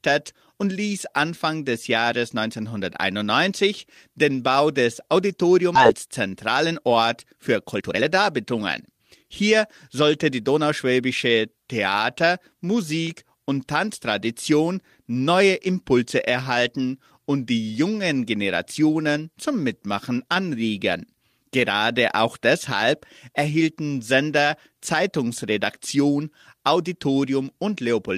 und ließ Anfang des Jahres 1991 den Bau des Auditoriums als zentralen Ort für kulturelle Darbietungen. Hier sollte die donauschwäbische Theater, Musik und Tanztradition neue Impulse erhalten und die jungen Generationen zum Mitmachen anregen. Gerade auch deshalb erhielten Sender, Zeitungsredaktion, Auditorium und Leopoldina